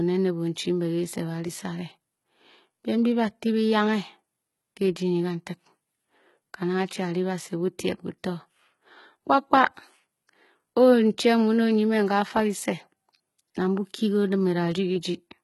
bone ne bonchi mbe kese ba-ri sare biem byi ba ti bi yanghe, kan a-chi a-ri bi se otiem bito kpakpa a-o nyicheng muu ne onyi men ke ga fa kise, nang bukyi ke o-dim e-da rdi kijii